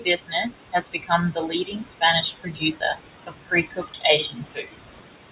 business has become the leading Spanish producer of precooked Asian food.